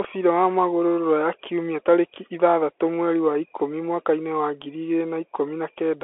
mũbira wa magũrũ Ruraya Kiumia tarĩki ithathatũ mweri wa ikũmi mwakainĩ wa ngiri igĩrĩ na ikũmi na kenda: